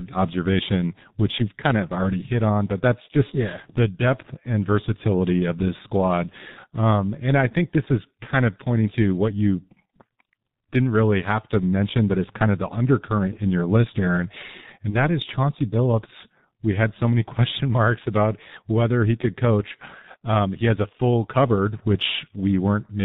observation, which you've kind of already hit on, but that's just yeah. the depth and versatility of this squad. Um, and I think this is kind of pointing to what you didn't really have to mention, but it's kind of the undercurrent in your list, Aaron, and is Chauncey Billups. We had so many question marks about whether he could coach. Um, he has a full cupboard, which we weren't